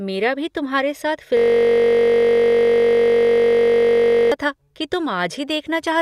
मेरा भी तुम्हारे साथ फिल्म था कि तुम आज ही देखना चाहते